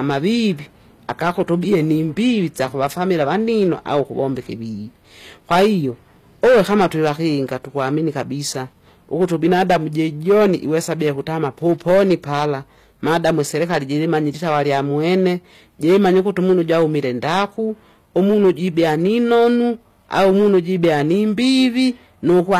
namavivi, akakutu ubie nimbivi isyakuvafamila avanino au ukuvomba ikivivi. Kwahiyo, uwe kama tulivakinga tukwamini kabisa, ukutu ubinadamu jejoni iwesa abie kutama puponi pala, madami iserekali jirimanyire itawalyamwene, jirimanye ukuti umunu jaumile ndaku? umunu uju ibea ninonu? au umunu uju ibea nimbivi